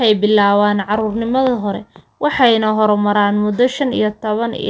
bilaabaan caruurnimada hore waxayna horumaraan muddo shan iyo tobaan